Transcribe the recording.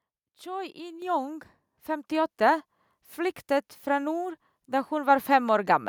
Choi In-Young (58) flyktet fra nord da hun var fem år gammel.